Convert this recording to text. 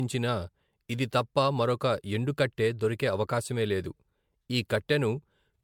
ఘాలించినా ఇది తప్ప మరొక ఎండుకట్టె దొరికే అవకాశమే లేదు. ఈ కట్టెను